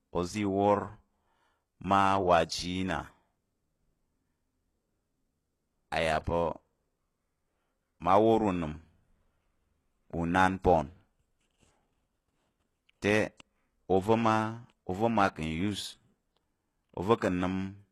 oza i wor mma wa aji yi na, a yà pa̱ mma wor unəm pa̱ unanpon te, ova̱ mma ova̱ ma ka̱ use, oza̱ ka̱ nəm